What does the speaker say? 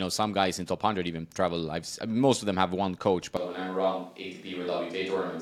know, some guys in top 100 even travel. I've, I mean, most of them have one coach, but when I'm around ATP or WTA tournaments,